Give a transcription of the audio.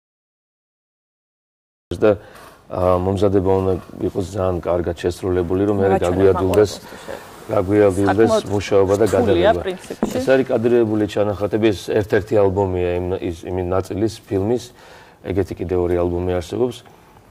და მომზადება უნდა იყოს ძალიან კარგად შესრულებული, რომ მე გაგვიადულდეს გაგვიადულდეს მუშაობა და გადაღება. ეს არის კადრირებული ჩანახატები, ეს ერთ-ერთი ალბომია იმ იმ ნაწილის ფილმის, ეგეთი კიდე ორი ალბომი არსებობს,